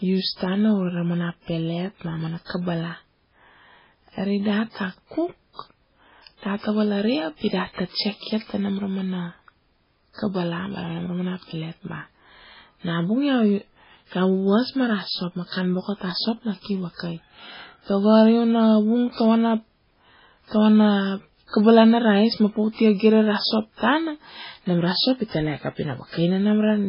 use tana ure ra mana pelet ma mana kabala. Ari data cook, data valaria pi data check iat ta nam ra mana kabala ba nam ra mana pelet, ba nabung iau vuvuas ma ra sop ma kan boko ta sop na ki vakai. Tago ari una vung ta vana, ta vana kabala na rice ma pa u tia gire ra sop tana, nam ra sop i taleke pi na vakaina nam ra